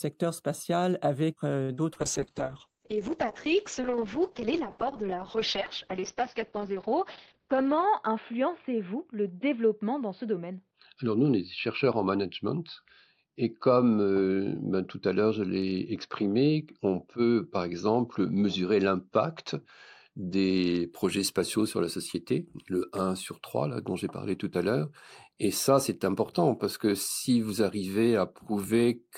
secteur spatial avec d'autres secteurs. Et vous, Patrick, selon vous, quel est l'apport de la recherche à l'espace 4.0 Comment influencez-vous le développement dans ce domaine Alors nous, on est chercheurs en management. Et comme euh, ben, tout à l'heure je l'ai exprimé, on peut par exemple mesurer l'impact des projets spatiaux sur la société, le 1 sur 3 là, dont j'ai parlé tout à l'heure. Et ça, c'est important parce que si vous arrivez à prouver